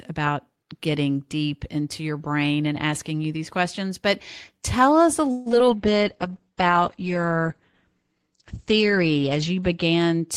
about getting deep into your brain and asking you these questions, but tell us a little bit about your theory as you began